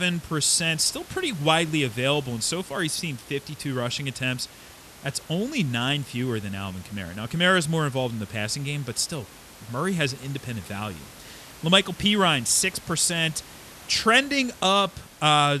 7%, still pretty widely available. And so far, he's seen 52 rushing attempts. That's only nine fewer than Alvin Kamara. Now, Kamara is more involved in the passing game, but still, Murray has an independent value. La'Mical Perine 6%, trending up uh,